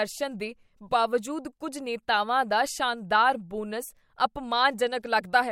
ਪ੍ਰਦਰਸ਼ਨ ਦੇ ਬਾਵਜੂਦ ਕੁੱਝ ਨੇਤਾਵਾਂ ਦਾ ਸ਼ਾਨਦਾਰ ਬੋਨਸ ਅਪਮਾਨਜਨਕ ਲੱਗਦਾ ਹੈ।